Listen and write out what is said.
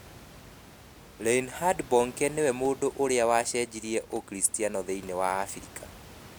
Reinhard Bonnke nĩwe mũndũ ũrĩa wacenjirie Ũkiricitiano thĩinĩ wa Abirika